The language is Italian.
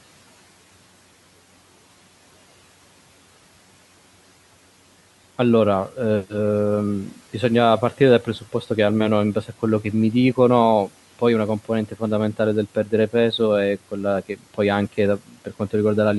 Allora, eh, ehm, bisogna partire dal presupposto che almeno in base a quello che mi dicono, poi una componente fondamentale del perdere peso è quella che poi anche da- per quanto riguarda